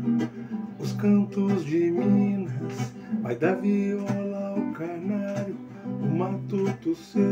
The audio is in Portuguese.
Os cantos de Minas, vai da viola ao canário, o matuto cedo